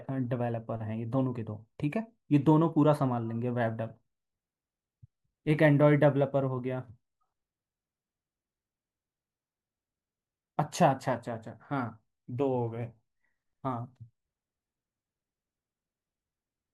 developer हैं ये दोनों के दो ठीक है ये दोनों पूरा संभाल लेंगे वेब डेव एक एंड्रॉयड डेवलपर हो गया अच्छा अच्छा अच्छा अच्छा हाँ दो हो गए हाँ